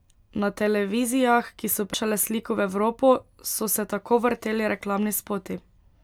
Na televizijah, ki so prenašale sliko v Evropo, so se tako vrteli reklamni spoti.